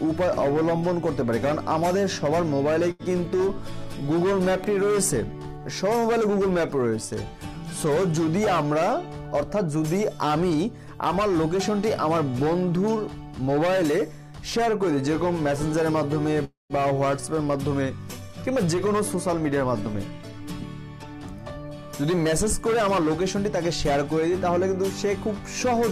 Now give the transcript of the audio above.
উপায় অবলম্বন করতে পারি কারণ আমাদের সবার মোবাইলে কিন্তু গুগল ম্যাপটি রয়েছে সবার মোবাইলে গুগল ম্যাপ রয়েছে সো যদি আমরা অর্থাৎ যদি আমি আমার লোকেশনটি আমার বন্ধুর মোবাইলে শেয়ার করে দিই যেরকম মেসেঞ্জারের মাধ্যমে বা হোয়াটসঅ্যাপের মাধ্যমে কিংবা যে কোনো সোশ্যাল মিডিয়ার মাধ্যমে যদি মেসেজ করে আমার লোকেশনটি তাকে শেয়ার করে দিই তাহলে কিন্তু সে খুব সহজে